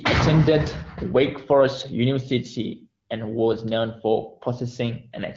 attended Wake Forest University and was known for possessing an